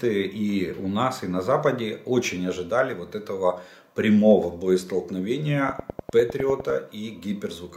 и у нас, и на Западе очень ожидали вот этого прямого боестолкновения «Патриота» и гиперзвуковой